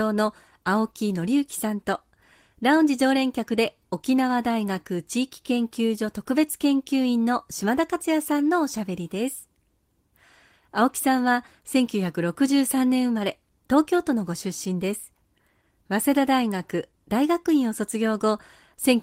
の青木則之さんと、ラウンジ常連客で沖縄大学地域研究所特別研究員の島田克也さんのおしゃべりです。青木さんは1963年生まれ、東京都のご出身です。早稲田大学大学院を卒業後、